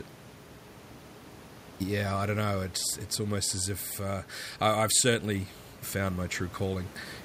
yeah, I don't know. It's it's almost as if uh, I, have certainly found my true calling